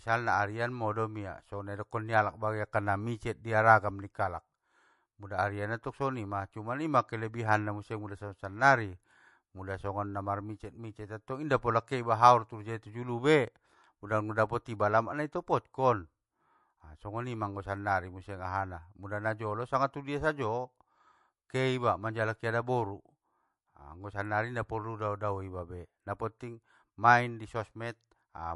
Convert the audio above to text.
Misalna arian modom ia, songon nai dokon nialak bagenkan micet diaragam ni kalak, mula arian attong songgonima, cuma ima kelebihanna muse muda songon sannari, mula songon namarmicet micet antong inda pola iba ke haor tujae tujulu be! Muda mudapot iba alamat nai i topotkon, ha songonima anggo sannari muse ahana, muda najolo sanga tudia sajo keiba manjalaki adaboru, a anggo sannari inda porlu dao dao iba be naponting, main i sosmed, a